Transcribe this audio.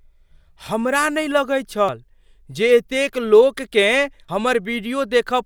हमरा नहि लगैत छल जे एतेक लोककेँ हमर वीडियो देखब